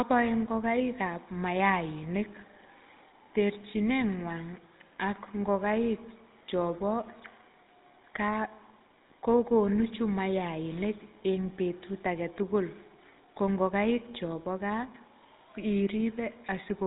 Aboe ngogaik ab maanik, terchinengwai ak ingokaik chombo kaa kogunu chu mayainik eng betut age tugul. Ko ngogaik chombo gaa iribe